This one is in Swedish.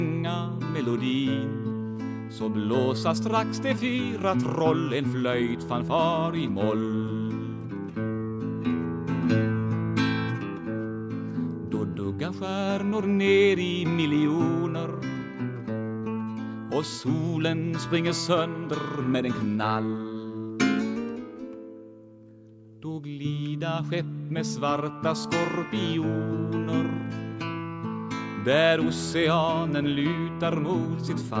fånga melodin så blåsa strax de fyra troll en flöjtfanfar i moll. Då duggar stjärnor ner i miljoner och solen springer sönder med en knall. Då glida skepp med svarta skorpioner där oceanen lutar mot sitt